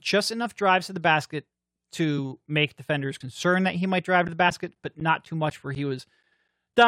just enough drives to the basket to make defenders concerned that he might drive to the basket, but not too much where he was